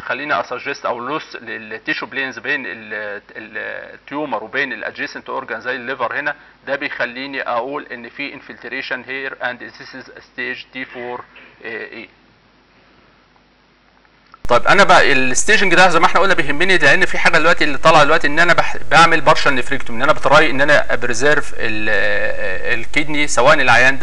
بتخليني اسجست او لوس للتيشو بلينز بين التيومر وبين الادجيسنت اورجان زي الليفر هنا ده بيخليني اقول ان في انفلتريشن هير اند ذيس از ستيج دي 4 اي طيب انا بقى الستيجنج ده زي ما احنا قلنا بيهمني لان في حاجه دلوقتي اللي طالعه دلوقتي ان انا بعمل بارشال نفريكتوم ان انا بتراي ان انا بريزيرف الكدني سواء العيان